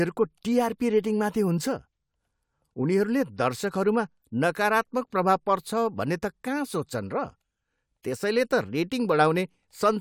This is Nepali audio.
उनीहरूको टिआरपी रेटिङमाथि हुन्छ। उनीहरूले दर्शकहरूमा नकारात्मक प्रभाव पर्छ भन्ने त कहाँ सोच्छन् र? त्यसैले त रेटिङ बढाउने